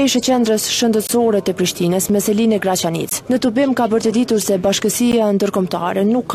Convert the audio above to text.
qendrës shëndëtsore të Prishtines me Selinë Graçanic. Në të bim ka bërë të ditur se bashkësia ndërkomtare nuk